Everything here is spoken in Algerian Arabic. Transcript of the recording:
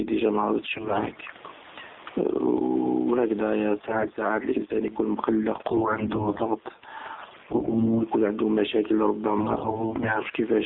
ديجا مغلطش معاك. و هكدا ساعات ساعات الانسان يكون مقلق و عندو ضغط، و يكون عندو مشاكل ربما و مايعرفش كيفاش